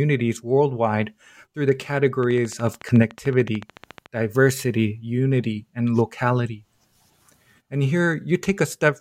communities worldwide through the categories of connectivity, diversity, unity, and locality. And here you take a step